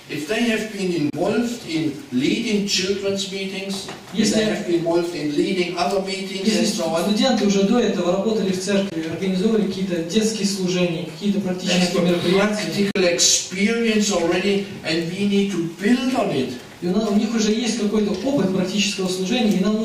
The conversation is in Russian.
If they have been involved in leading children's meetings, если they have been involved in leading other meetings and so on, студенты уже до этого работали в церкви, организовывали какие-то детские служения, какие-то практические мероприятия. Practical experience already, and we need to build on it. И у, у них уже есть какой-то опыт практического служения, и нам